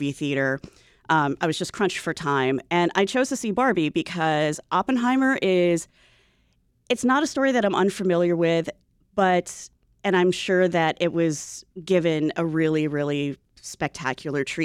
theater. Um, I was just crunched for time, and I chose to see Barbie because Oppenheimer is. It's not a story that I'm unfamiliar with, but and I'm sure that it was given a really, really spectacular